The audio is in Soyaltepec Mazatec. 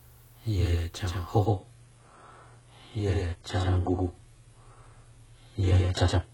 yachanjó yachangu yachan